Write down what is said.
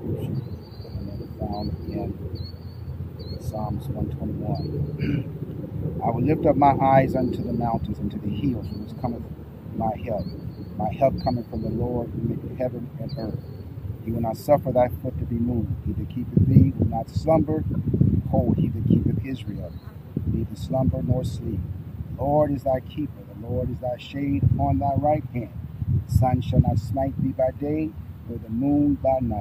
scripture found in Psalms 121. I will lift up my eyes unto the mountains and to the hills, from which cometh my help. My help cometh from the Lord, who made heaven and earth. He will not suffer thy foot to be moved. He that keepeth thee will not slumber behold, he that keepeth Israel, neither slumber nor sleep. The Lord is thy keeper, the Lord is thy shade upon thy right hand. The sun shall not smite thee by day, nor the moon by night.